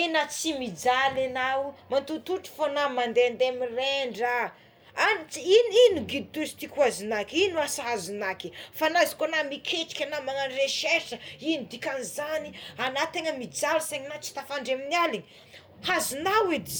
tsy mijaly egnao mato mitontotro fogna mandende mirendra anje ino ino guide touristika ho azonao igno asa azognao ake fa nazoko anao na miketrika enao na manao rechercha igno dikany zany anao tegna mijaly saignao tsy tafadry amign'alina azona edé